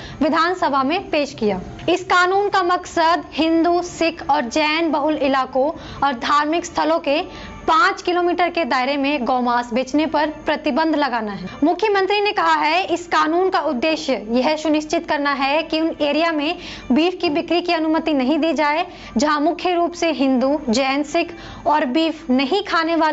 विधानसभा में पेश किया इस कानून का मकसद हिंदू सिख और जैन बहुल इलाकों और धार्मिक स्थलों के पाँच किलोमीटर के दायरे में गौमांस बेचने पर प्रतिबंध लगाना है मुख्यमंत्री ने कहा है इस कानून का उद्देश्य यह सुनिश्चित करना है कि उन एरिया में बीफ की बिक्री की अनुमति नहीं दी जाए जहां मुख्य रूप से हिंदू जैन सिख और बीफ नहीं खाने